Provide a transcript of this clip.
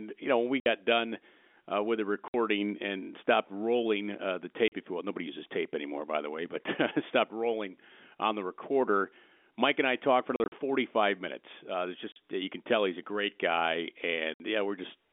you know, when we got done uh, with the recording and stopped rolling uh, the tape, if you will, nobody uses tape anymore, by the way, but stopped rolling on the recorder. Mike and I talked for another 45 minutes. it's uh, just, you can tell he's a great guy. And yeah, we're just